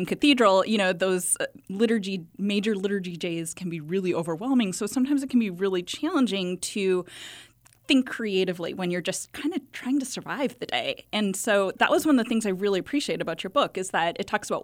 Cathedral, you know, those uh, liturgy major liturgy days can be really overwhelming. So sometimes it can be really challenging to think creatively when you're just kind of trying to survive the day. And so that was one of the things I really appreciate about your book is that it talks about